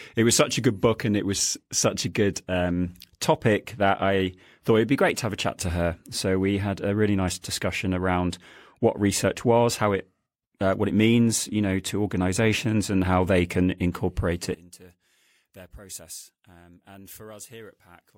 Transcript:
it was such a good book, and it was such a good um, topic that I thought it'd be great to have a chat to her. So we had a really nice discussion around what research was, how it. Uh, what it means, you know, to organisations and how they can incorporate it into their process. Um, and for us here at PAC,